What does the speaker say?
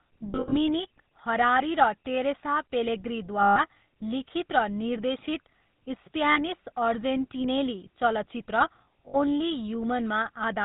Dominic Harari र Teresa पेलेग्रीद्वारा लिखित र निर्देशित स्प्यानिस अर्जेन्टिनेली चलचित्र ओन्ली ह्युमनमा